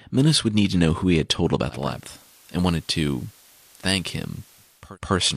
Minos would need to know who he had told about the labyrinth, and wanted to thank him personally